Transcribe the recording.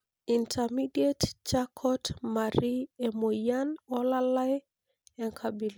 Intermediate charcot marie emoyian olalae enkabila